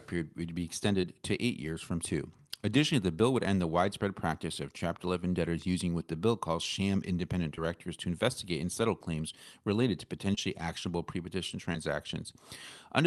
period would be extended to eight years from two. Additionally, the bill would end the widespread practice of Chapter 11 debtors using what the bill calls sham independent directors to investigate and settle claims related to potentially actionable prepetition transactions. Under